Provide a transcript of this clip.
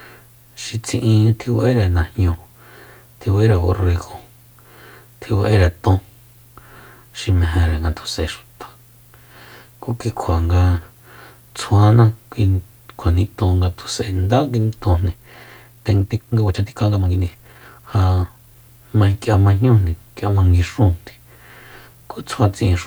xi tsi'in tjiba'ere najñu tjiba'ere borrego tjiba'ere ton xi meje nga tu s'ae xuta ku kikjua nga tsjuana kui kjua niton nga tus'ae nda kinitonjni ten- nde nga kuacha tikja nga manguijni ja ma- k'ia majñújni k'ia manguixújni ku tsjua tsi'in